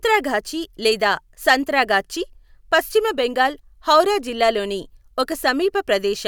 సంత్రాగాఛీ లేదా సంత్రాగాచ్చి, పశ్చిమ బెంగాల్, హౌరా జిల్లాలోని ఒక సమీప ప్రదేశం.